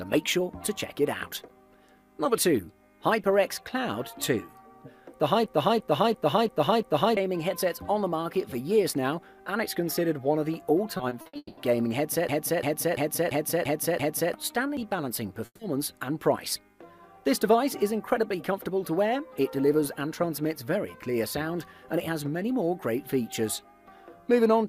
make sure to check it out. Number 2. HyperX Cloud 2 the HyperX gaming headsets on the market for years now, and it's considered one of the all-time favourite gaming headsets outstanding balancing performance and price. This device is incredibly comfortable to wear, it delivers and transmits very clear sound, and it has many more great features. Moving on